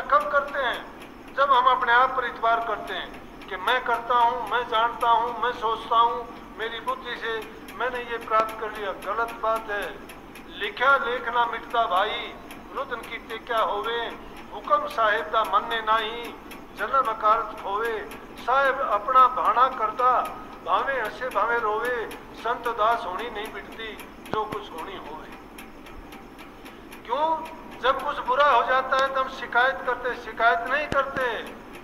कब करते हैं जब हम अपने आप पर इतवार करते हैं कि मैं करता हूँ मैं जानता हूँ मैं सोचता हूँ मेरी बुद्धि से मैंने ये प्राप्त कर लिया गलत बात है लिखा लेखना मिटता भाई रुदन की टेक्या होवे हुक्म साहेब का मनने नाही जन्म अकारत होवे साहेब अपना भाणा करता भावे हसे भावे रोवे संत दास होनी नहीं बिटती जो कुछ होनी होवे क्यों जब कुछ बुरा हो जाता है तो हम शिकायत करते शिकायत नहीं करते